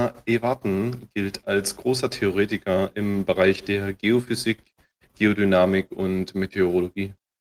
Exner-Ewarten gilt als großer Theoretiker im Bereich der Geophysik, Geodynamik und Meteorologie.